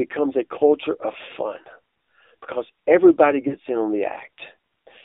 becomes a culture of fun because everybody gets in on the act.